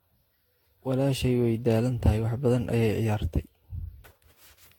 Walaashay way daalan tahay, wax badan ayay ciyaartay.